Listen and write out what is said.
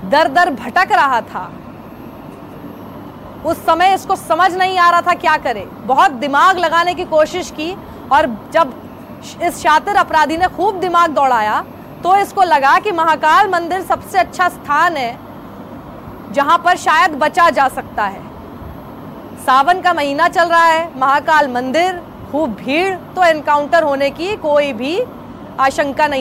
दर दर भटक रहा था उस समय इसको समझ नहीं आ रहा था क्या करे बहुत दिमाग लगाने की कोशिश की और जब इस शातिर अपराधी ने खूब दिमाग दौड़ाया तो इसको लगा कि महाकाल मंदिर सबसे अच्छा स्थान है जहां पर शायद बचा जा सकता है सावन का महीना चल रहा है महाकाल मंदिर खूब भीड़ तो एनकाउंटर होने की कोई भी आशंका नहीं